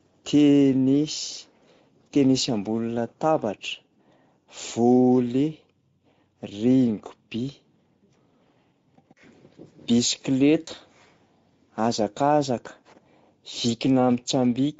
tenisy, tenisy ambony latabatra, volley, rugby, bisikleta, hazakazaka, vikina mitsambiky,